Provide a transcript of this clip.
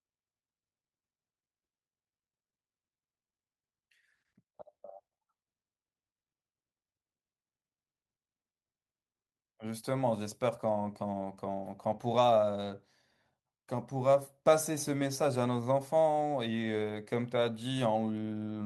Justement, j'espère qu'on qu'on- qu'on- qu'on pourra, euh, qu'on pourra passer ce message à nos enfants. Et euh, comme tu as dit, on, l-